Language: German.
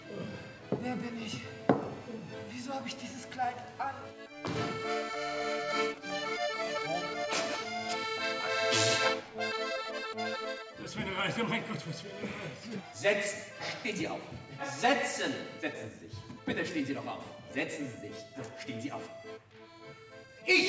Wer bin ich? Wieso habe ich dieses Kleid an? Was für eine Reise, mein Gott, was für eine Reise. Setzen. Stehen Sie auf. Setzen. Setzen Sie sich. Bitte stehen Sie doch auf. Setzen Sie sich. Stehen Sie auf. Ich